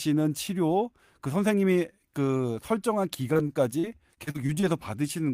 받으시는 치료 그 선생님이 그 설정한 기간까지 계속 유지해서 받으시는